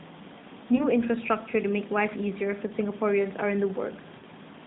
new infrastructure to make life easier for Singaporeans are in the works